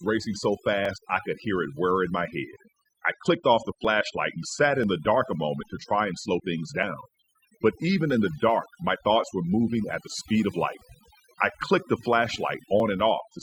racing so fast I could hear it whir in my head. I clicked off the flashlight and sat in the dark a moment to try and slow things down. But even in the dark, my thoughts were moving at the speed of light. I clicked the flashlight on and off to